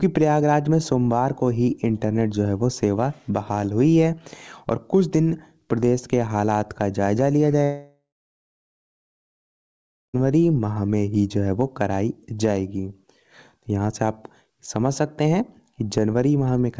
प्रयागराज में सोमवार को ही इंटरनेट जो है वो सेवा बहाल हुई है और कुछ दिन प्रदेश के हालात का जायजा लिया जाएगा जनवरी माह में ही जो है वो कराई जाएगी तो यहाँ से आप समझ सकते हैं कि जनवरी माह में